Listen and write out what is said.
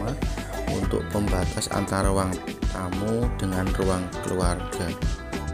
untuk pembatas antara ruang tamu dengan ruang keluarga